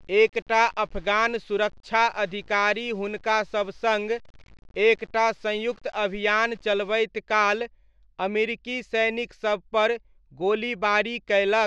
एक टा अफगान सुरक्षा अधिकारी हुनकासब सङ्ग एक टा संयुक्त अभियान चलबैत काल अमेरिकी सैनिकसबपर गोलीबारी कयलक।